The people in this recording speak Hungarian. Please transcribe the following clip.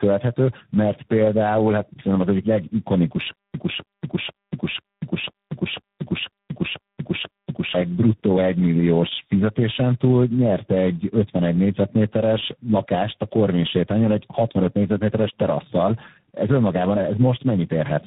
követhető, mert például hát szerintem az egyik legikonikusabb meg bruttó egymilliós fizetésen túl nyerte egy 51 négyzetméteres lakást a Korvin sétányon, egy 65 négyzetméteres terasszal. Ez önmagában, ez most mennyit érhet?